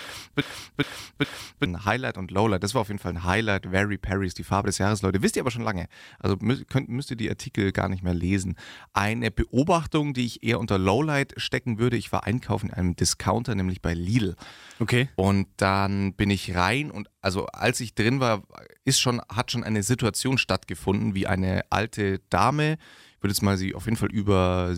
von Highlight und Lowlight. Das war auf jeden Fall ein Highlight. Very Paris, die Farbe des Jahres, Leute. Wisst ihr aber schon lange. Also müsst, könnt, müsst ihr die Artikel gar nicht mehr lesen. Eine Beobachtung, die ich eher unter Lowlight stecken würde. Ich war einkaufen in einem Discounter, nämlich bei Lidl. Okay. Und dann bin ich rein und also als ich drin war, ist schon, hat schon eine Situation stattgefunden, wie eine alte Dame würde jetzt mal sie auf jeden Fall über